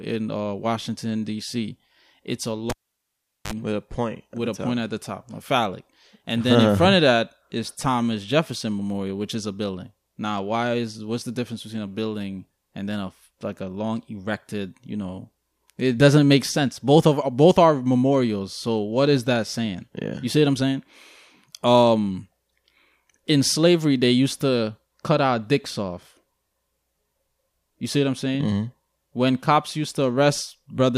in uh, washington d.c it's a long with a point with a top. point at the top phallic and then in front of that is Thomas Jefferson Memorial, which is a building. Now, why is what's the difference between a building and then a like a long erected, you know? It doesn't make sense. Both of both are memorials. So what is that saying? Yeah. You see what I'm saying? Um in slavery they used to cut our dicks off. You see what I'm saying? Mm-hmm when cops used to arrest brothers